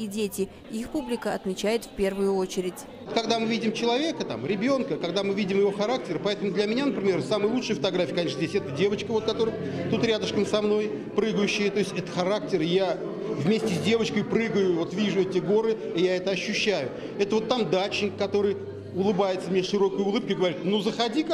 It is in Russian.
дети. Их публика отмечает в первую очередь. Когда мы видим человека, там, ребенка, когда мы видим его характер, поэтому для меня, например, самые лучшие фотографии, конечно, здесь это девочка, вот, которая тут рядышком со мной, прыгающая. То есть это характер, я вместе с девочкой прыгаю, вот вижу эти горы, и я это ощущаю. Это вот там дачник, который улыбается мне широкой улыбкой, говорит, ну заходи ко